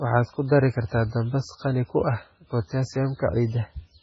Waxaad ku dari kartaa dambas qani ku ah potassium-ka ciidda.